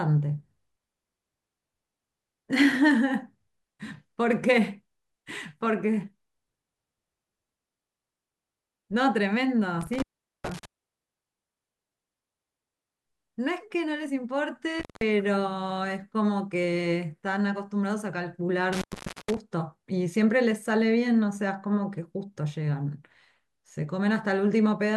bastante. ¿Por qué? Porque, no, tremendo, No es que no les importe, pero es como que están acostumbrados a calcular justo y siempre les sale bien, o sea, es como que justo llegan. Se comen hasta el último